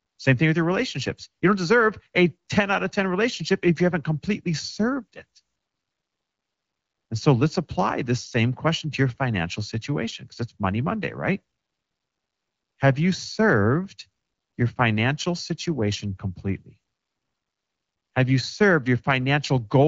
Same thing with your relationships. You don't deserve a 10 out of 10 relationship if you haven't completely served it. And so let's apply this same question to your financial situation because it's Money Monday, right? Have you served your financial situation completely? Have you served your financial